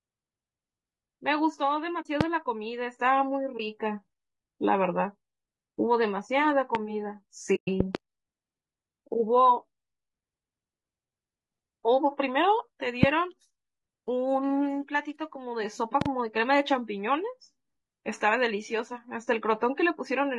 Me gustó demasiado la comida, estaba muy rica, la verdad. Hubo demasiada comida. Sí, hubo, hubo, primero te dieron un platito como de sopa, como de crema de champiñones. Estaba deliciosa. Hasta el crotón que le pusieron en